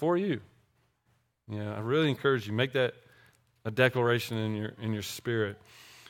For you. Yeah, I really encourage you, make that a declaration in your in your spirit.